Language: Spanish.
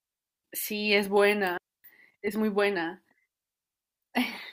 Sí, es buena, es muy buena,